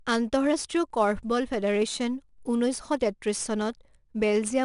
আন্তঃৰাষ্ট্ৰীয় korfball federation ঊনৈৎ শ তেত্ৰিছ চনত বেলজিয়ামৰ